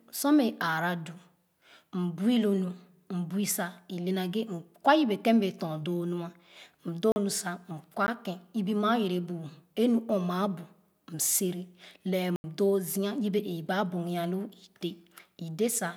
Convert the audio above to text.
su'mɛ aara du m bui lo nu m bui sa ile naghe m kwa yebe kenbm wɛɛ etom doo nu'a m doo nu sa m kwa ken ibi maa yebu e nu ɔɔmaa bu m sere lɛɛ doo zia yebe ii gbaa bogia loo i de i de sa